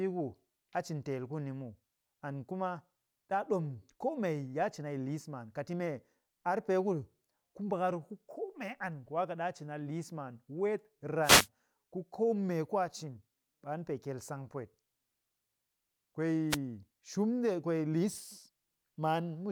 ku a cin teel kuni muw. And kuma ɗaa ɗom koomee, yi a cin a liis maan. Kat yi mee ar pee ku ku mbakar ku koo mee an ku a kɨ ɗaa cin a liis maan weet ran ku koo mee ku a cin, ɓe an pee kyel sang pwet. Kwee shum nde, kwee liis maan